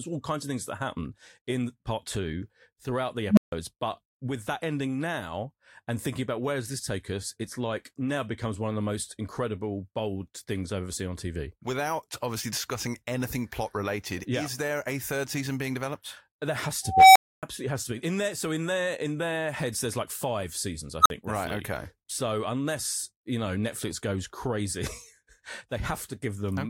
all kinds of things that happen in part two throughout the episodes. But with that ending now and thinking about where does this take us, it's like now becomes one of the most incredible, bold things I've ever seen on TV. Without obviously discussing anything plot related, yeah. is there a third season being developed? There has Absolutely has to be. In their so in their in their heads, there's like five seasons, I think. Roughly. Right. Okay. So unless you know Netflix goes crazy, they have to give them